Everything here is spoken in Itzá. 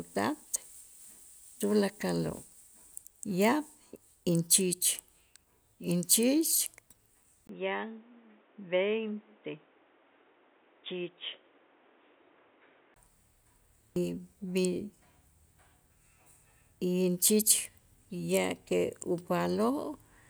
utat tulakaloo' yaab' inchich inchich yan veinte chich y in- b'i- inchich ya ke upaaloo'